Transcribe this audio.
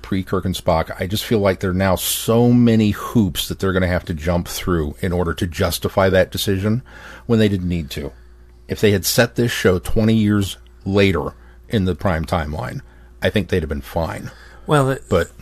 pre Kirk and Spock, I just feel like there are now so many hoops that they're going to have to jump through in order to justify that decision when they didn't need to. If they had set this show twenty years later in the prime timeline, I think they'd have been fine. Well, it, but